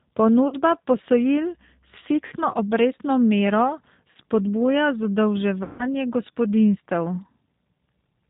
Ponudba posojil s fiksno obrestno mero spodbuja zadolževanje gospodinjstev.